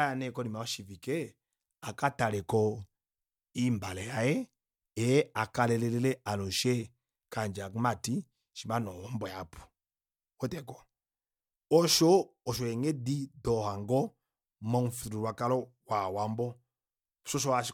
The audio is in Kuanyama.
nee konima yoshivike akataleko oimbale yaye ee akalele alushe kaandja mumati shima nee ohombo yapu ouweteko osho osho eenghedi dohango momufyuululwakalo waawambo shoo osho